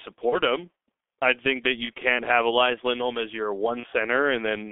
support him I think that you can't have Elias Lindholm as your one center and then